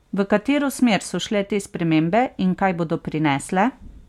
V katero smer so šle te spremembe in kaj bodo prinesle?